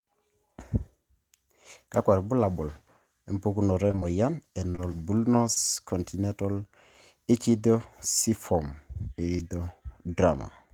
kakwa ilbulabul opukunoto emoyian eNonbullous congenital ichthyosiform erythroderma?